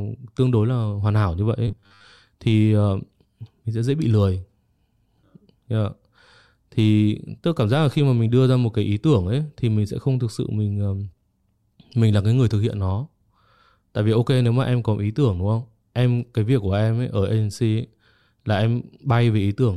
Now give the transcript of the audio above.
tương đối là hoàn hảo như vậy ấy, thì uh, mình sẽ dễ bị lười yeah thì tôi cảm giác là khi mà mình đưa ra một cái ý tưởng ấy thì mình sẽ không thực sự mình ờ, mình là cái người thực hiện nó tại vì ok nếu mà em có ý tưởng đúng không em cái việc của em ấy ở agency ấy, là em bay về ý tưởng